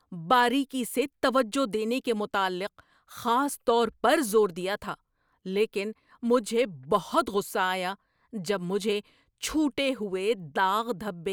باریکی سے توجہ دینے کے متعلق خاص طور پر زور دیا تھا، لیکن مجھے بہت غصہ آیا جب مجھے چھوٹے ہوئے داغ دھبے